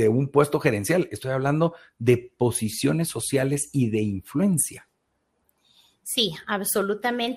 un puesto gerencial, estoy hablando de posiciones sociales y de influencia. Sí, absolutamente.